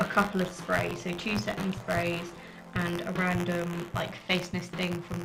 a couple of sprays, so two setting sprays and a random like face mist thing from